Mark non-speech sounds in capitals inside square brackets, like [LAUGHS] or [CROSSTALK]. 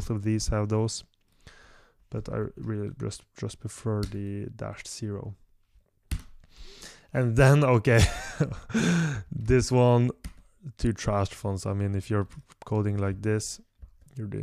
of these have those. But I really just, just prefer the dashed zero. And then, [LAUGHS] okay, this one two trash fonts. I mean, if you're coding like this, you're doing